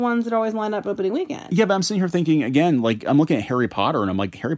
ones that always line up opening weekend. Yeah, but I'm sitting here thinking again, like I'm looking at Harry Potter and I'm like, Harry